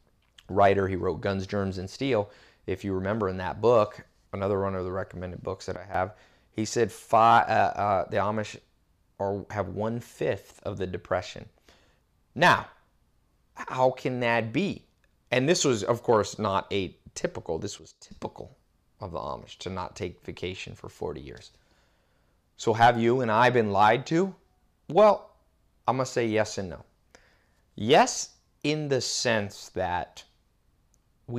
writer, he wrote Guns, Germs, and Steel. If you remember in that book, another one of the recommended books that I have, he said five, uh, uh, the Amish are, have one fifth of the depression. Now, how can that be? And this was, of course, not atypical. This was typical of the Amish to not take vacation for 40 years. So have you and I been lied to? Well, I'm going to say yes and no. Yes, in the sense that we